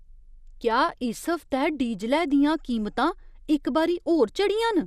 क्या इस हफ्तै डीजलै दियां कीमतां इक बारी होर चढ़ियां न?